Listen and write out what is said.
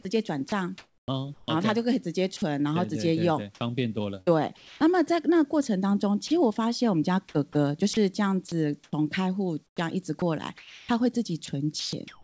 直接转账。然后，然后他就可以直接存，然后直接用，方便多了。对，那么在那过程当中，其实我发现我们家哥哥就是这样子，从开户这样一直过来，他会自己存钱。